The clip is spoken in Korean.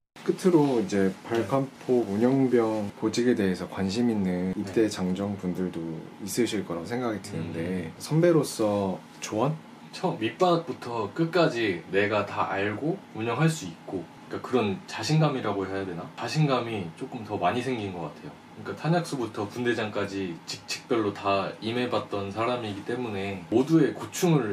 끝으로 이제 발칸포 운영병 보직에 대해서 관심 있는 네. 입대 장정 분들도 있으실 거라고 생각이 드는데 음. 선배로서 조언? 처음 밑바닥부터 끝까지 내가 다 알고 운영할 수 있고 그러니까 그런 자신감이라고 해야 되나? 자신감이 조금 더 많이 생긴 것 같아요. 그러니까 탄약수부터 군대장까지 직책별로 다 임해봤던 사람이기 때문에 모두의 고충을